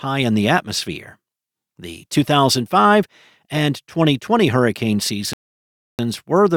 high in the atmosphere. The 2005 and 2020 hurricane seasons were the